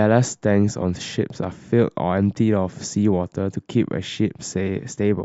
ballast tanks on the ships are filled or emptied of seawater to keep a ship stable